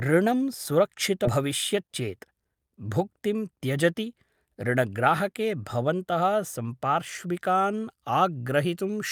ऋणं सुरक्षितम् अभविष्यत् चेत् भुक्तिं त्यजति ऋणग्राहके भवन्तः सम्पार्श्विकान् आग्रहितुं